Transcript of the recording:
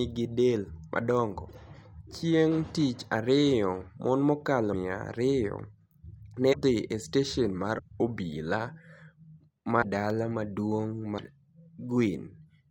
nigi del madongo .Chieng ' Tich Ariyo, mon mokalo mia ariyo ne odhi e steshen mar obila manie dala maduong ' Guini